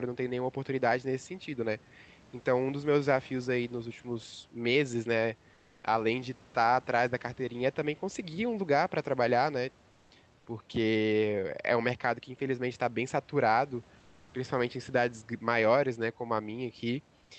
não tem nenhuma oportunidade nesse sentido, né? Então, um dos meus desafios aí nos últimos meses, né, além de estar atrás da carteirinha, é também conseguir um lugar para trabalhar, né? Porque é um mercado que infelizmente está bem saturado, principalmente em cidades gr- maiores, né, como a minha aqui.